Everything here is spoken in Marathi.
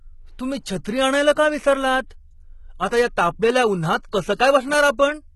तुम्ही छत्री आणायला का विसरलात? आता या तापलेल्या उन्हात कसं काय बसणार आपण?